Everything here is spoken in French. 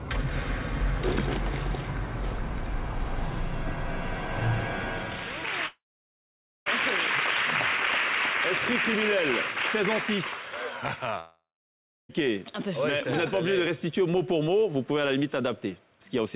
esprit criminel, 16 6. compliqué. mais vous n'êtes pas obligé de restituer mot pour mot, vous pouvez à la limite adapter. Ce qui y a aussi